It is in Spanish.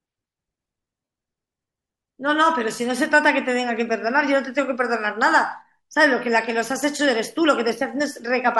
No, no, pero si no se trata que te tenga que perdonar, yo no te tengo que perdonar nada. ¿Sabes? Lo que, la que los has hecho eres tú, lo que te estoy haciendo es